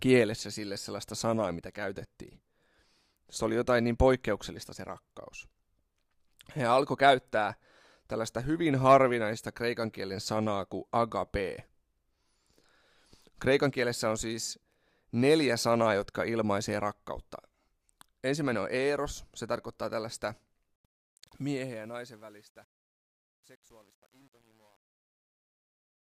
kielessä sille sellaista sanaa, mitä käytettiin. Se oli jotain niin poikkeuksellista se rakkaus. He alkoi käyttää tällaista hyvin harvinaista kreikan kielen sanaa kuin agape. Kreikan kielessä on siis neljä sanaa, jotka ilmaisee rakkautta. Ensimmäinen on eros, se tarkoittaa tällaista miehen ja naisen välistä seksuaalista intohimoa.